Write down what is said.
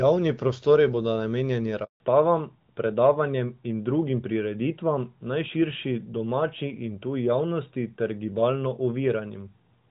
Javni prostori bodo namenjeni razstavam, predavanjem in drugim prireditvam, najširši domači in tuji javnosti ter gibalno oviranim.